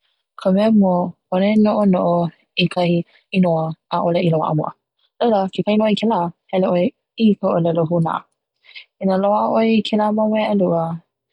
ka mea mua pono e noʻonoʻo i kahi inoa ʻaʻole i loaʻa ma mua, no laila ke kaiona kela hele ʻoe i ka ʻolelo huna, ina loaʻa ʻoe i kela mau mea ʻelua,